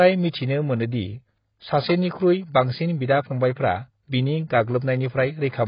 मिथिनो मोनोदि सासेनिख्रिुइ बांसिन बिदा-फंबायफ्रा बिनि गाग्लोबनायनिफ्राय रैखा